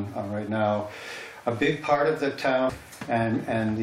uh, right now. A big part of the town and, and